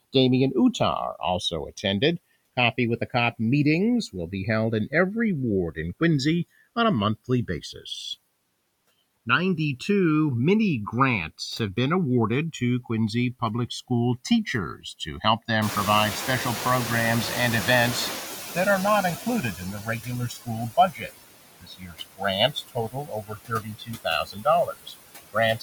Damien Utar, also attended. Coffee with the Cop meetings will be held in every ward in Quincy on a monthly basis. 92 mini grants have been awarded to Quincy Public School teachers to help them provide special programs and events that are not included in the regular school budget. This year's grants total over $32,000. The grants